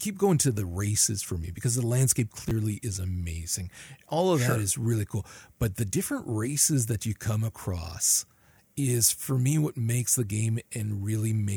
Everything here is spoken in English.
keep going to the races for me because the landscape clearly is amazing. All of sure. that is really cool. But the different races that you come across is for me what makes the game and really makes